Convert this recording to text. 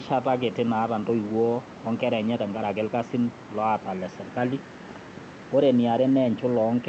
erishata kiti naata intowuo onkera enye te nkaraki irkasin otaa le serikali. Ore eni are na enchula